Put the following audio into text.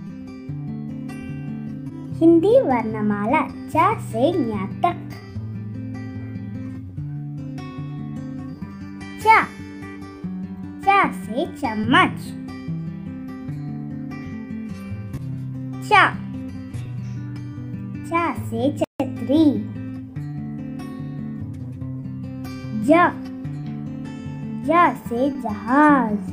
हिंदी वर्णमाला चा से ज्ञा तक चा चा से चम्मच चा चा से छतरी जा जा से जहाज़